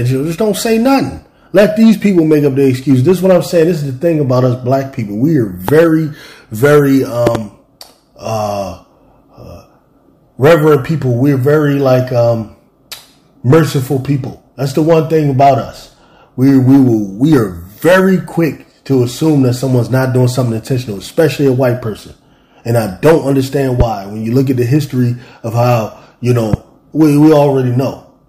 intentional. Just don't say nothing. Let these people make up their excuse. This is what I'm saying. This is the thing about us black people. We are very, very um, uh, uh, reverent people. We're very like um, merciful people. That's the one thing about us. We we will we are very quick to assume that someone's not doing something intentional, especially a white person. And I don't understand why. When you look at the history of how, you know, we, we already know.